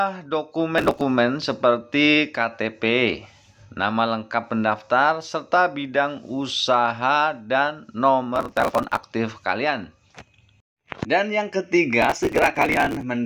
dokumen-dokumen seperti KTP, nama lengkap pendaftar, serta bidang usaha dan nomor telepon aktif kalian. Dan yang ketiga, segera kalian